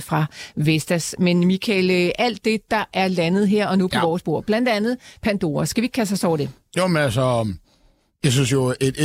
fra Vestas. Men Michael, øh, alt det, der er landet her og nu på ja. vores bord, blandt andet Pandora. Skal vi ikke kaste os over det? Jo, men altså, jeg synes jo, et,